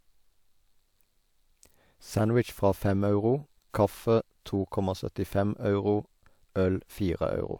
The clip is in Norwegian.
Sandwich fra 5 euro, kaffe 2,75 euro, øl 4 euro.